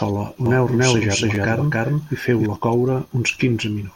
cassola on heu rossejat la carn i feu-la coure uns quinze minuts.